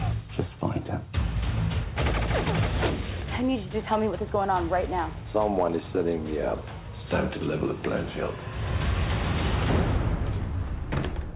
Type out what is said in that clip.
Just find him. I need you to tell me what is going on right now. Someone is setting me up. It's time to level the playing field.